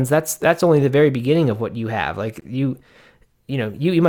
that's that's only the very beginning of what you have. Like you you know, you you might